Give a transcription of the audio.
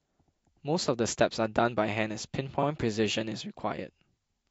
most of the steps are done by hand as pin point precision is required